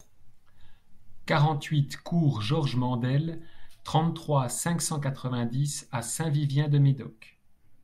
quarante-huit cours Georges Mandel, trente-trois, cinq cent quatre-vingt-dix à Saint-Vivien-de-Médoc